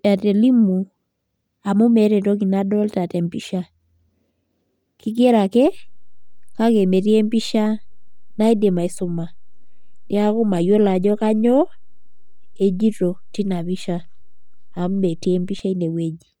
atolimu amu meeta entoki nadolita tempisha kigero ake kake metii empisha naidim aisuma neeku mayiolo ajo kanyioo ejito tina pisha amu metii empisha inewueji.